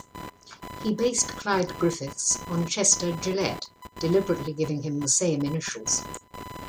He based Clyde Griffiths on Chester Gillette, deliberately giving him the same initials.